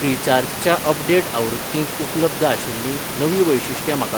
recharge च्या update आवृत्तींत उपलब्ध आशिल्लीं नवीं वैशिश्ट्यां म्हाका